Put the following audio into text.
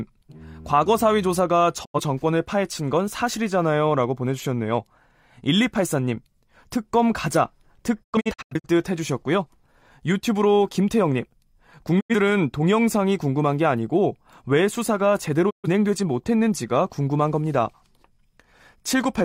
과거 사위조사가전 정권을 파헤친 건 사실이잖아요. 라고 보내주셨네요. 1284님, 특검 가자. 특검이 답일 듯 해주셨고요. 유튜브로 김태영님, 국민들은 동영상이 궁금한 게 아니고 왜 수사가 제대로 진행되지 못했는지가 궁금한 겁니다. 7984님,